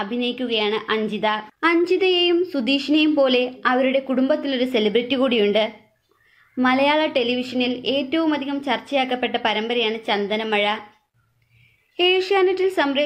അഭിനയിക്കുകയാണ് അഞ്ജിത അഞ്ജിതയെയും സുധീഷിനെയും പോലെ അവരുടെ കുടുംബത്തിലൊരു സെലിബ്രിറ്റി കൂടിയുണ്ട് മലയാള ടെലിവിഷനിൽ ഏറ്റവും അധികം ചർച്ചയാക്കപ്പെട്ട പരമ്പരയാണ് ചന്ദനമഴ ഏഷ്യാനെറ്റിൽ സംപ്രേഷണം